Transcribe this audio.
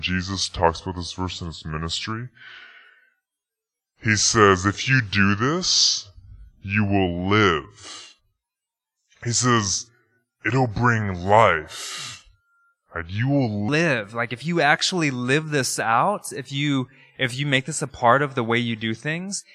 Jesus talks about this verse in his ministry, he says, If you do this, you will live. He says, It'll bring life. Like you will live. Like if you actually live this out, if you if you make this a part of the way you do things,